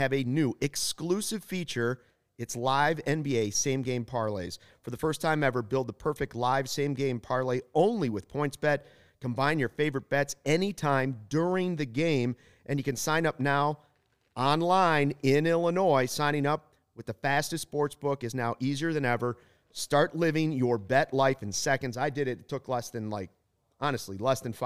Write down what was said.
have a new exclusive feature. It's live NBA same game parlays. For the first time ever, build the perfect live same game parlay only with PointsBet. Combine your favorite bets anytime during the game, and you can sign up now online in Illinois. Signing up with the fastest sportsbook is now easier than ever. Start living your bet life in seconds. I did it. It took less than like, honestly, less than